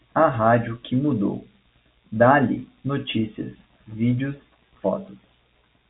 A rádio que mudou, dá-lhe notícias, vídeos, fotos.